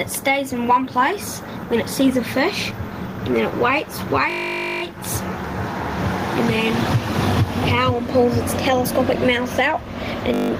it stays in one place when it sees a fish, and then it waits, waits, and then how and pulls its telescopic mouth out and